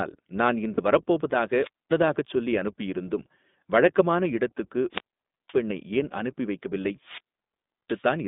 நான் இன்று வரப்போவதாக முன்னதாகச் சொல்லி அனுப்பியிருந்தும் வழக்கமான இடத்துக்கு பெண்ணை ஏன் அனுப்பி வைக்கவில்லை வைத்துத்தான்